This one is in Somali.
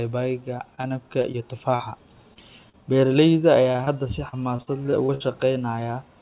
babaayga, canabka, iyo tufaaxa. Beeraleyda ayaa hadda si xamaasad leh uga shaqeynaya